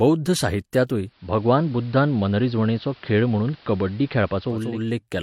बौध्द साहित्यांतूय भगवान बुध्दान मनरिजवणेचो खेळ म्हणून कबड्डी खेळपाचो उल्लेख केला.